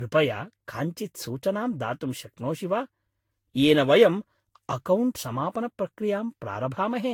कृपया काञ्चित् सूचनां दातुं शक्नोषि वा येन वयं अकौण्ट् समापनप्रक्रियां प्रारभामहे।